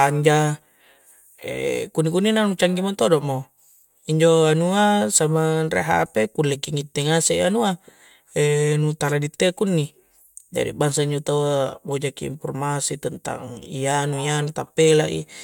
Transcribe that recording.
akbalanja kunni-kuni na nu canggi mentodo mo injo anua samang riek hp kulleki ngitte ngasek i anua nu tala di ittea kunni jadi bangsa injo taua bojaki informasi tentang i anu-i anu tappela i